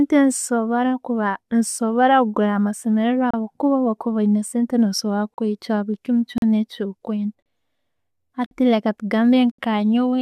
nezisobora kuba nezisobora kugura amasemererwa habwokuba bwokuba oyina sente no sobora kwihikyaho bulikimu kyona kyokwenda. Hati katugambe nka'nyoowe,